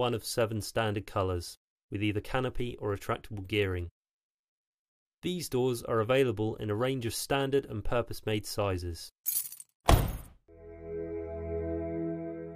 one of seven standard colours, with either canopy or retractable gearing. These doors are available in a range of standard and purpose-made sizes.